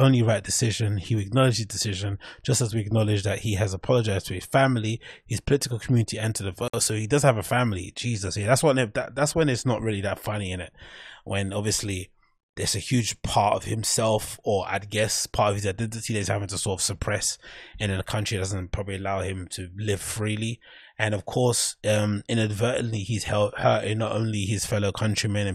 only right decision. He acknowledged his decision, just as we acknowledge that he has apologized to his family, his political community, and to the vote. So he does have a family. Jesus, yeah, that's when it, that, that's when it's not really that funny in it. When obviously there's a huge part of himself, or I'd guess part of his identity, that he's having to sort of suppress, in a country that doesn't probably allow him to live freely and of course um inadvertently he's hurt hurting not only his fellow countrymen and